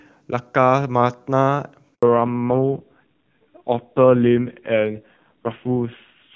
Lakshmana Perumal Arthur Lim and Rufino